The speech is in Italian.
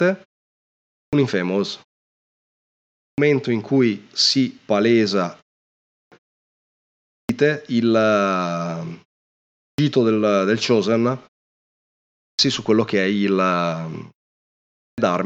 un infamous. momento in cui si palesa sentite il, ruggito del, del Chosen su quello che è il, il d'arme